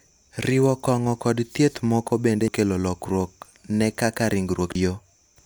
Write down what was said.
riwo kong'o kod thieth moko bende kelo lokruok ne kaka ringruok tiyo